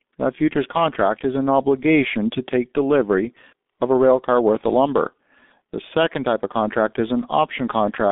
A futures contract is an obligation to take delivery of a railcar worth of lumber. The second type of contract is an option contract